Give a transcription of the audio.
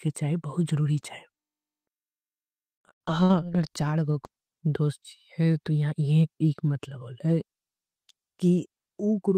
के चाए बहुत ज़रूरी चाए अगर। चार गो कोई दोस्ट चाहे तो यह एक मतलब होगा कि उग। गुरूप